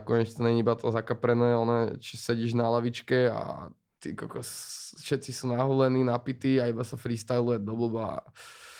konečne to není iba to zakaprené, ono, či sedíš na lavičke a ty kokos, všetci sú nahulení, napití a iba sa freestyluje do blba